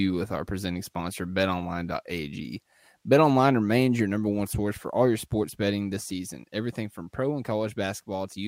with our presenting sponsor, betonline.ag. BetOnline remains your number one source for all your sports betting this season. Everything from pro and college basketball to